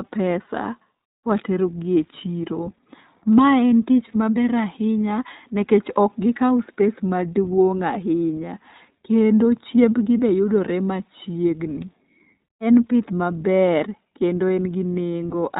pesa kwaterogi e chiro. Ma en tich maber ahinya nekech ok gikaw space maduong' ahinya kendo chiembgi be yudore machiegni. En pith maber kendo en gi nengo